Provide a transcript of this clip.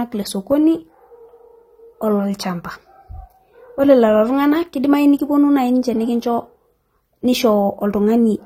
le sokoni, oloolchampa, ore lelo tunganak ,kidimayu nepuonu naaji niche nikincho, nisho oltungani,